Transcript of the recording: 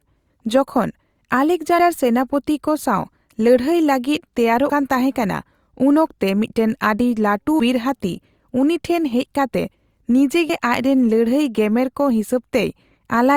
ᱡᱚᱠᱷᱚᱱ ᱟᱞᱮᱠᱡᱟᱱᱰᱟᱨ ᱥᱮᱱᱟᱯᱚᱛᱤ ᱠᱚ ᱥᱟᱣ ᱞᱟᱹᱲᱦᱟᱹᱭ ᱞᱟᱹᱜᱤᱫ ᱛᱮᱭᱟᱨᱚᱜ ᱠᱟᱱ ᱛᱟᱦᱮᱸᱠᱟᱱᱟ, ᱩᱱᱚᱠᱛᱮ ᱢᱤᱫᱴᱮᱱ ᱟᱹᱰᱤ ᱞᱟᱴᱩ ᱵᱤᱨ ᱦᱟᱛᱤ ᱩᱱᱤ ᱴᱷᱮᱱ ᱦᱮᱡ ᱠᱟᱛᱮ ᱱᱤᱡᱮᱜᱮ ᱟᱪᱨᱮᱱ ᱞᱟᱹᱲᱦᱟᱹᱭ ᱜᱮᱢᱮᱨ ᱠᱚ ᱦᱤᱥᱟᱹᱵᱛᱮᱭ ᱟᱞᱟᱭ